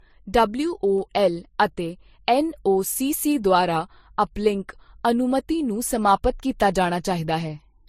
WOL ਅਤੇ NOCC ਦੁਆਰਾ uplink ਅਨੁਮਤੀ ਨੂੰ ਸਮਾਪਤ ਕੀਤਾ ਜਾਣਾ ਚਾਹੀਦਾ ਹੈ।